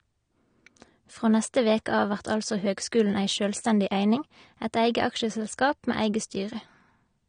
Frå neste veke av vert altså høgskulen ei sjølvstendig eining , eit eige aksjeselskap med eige styre.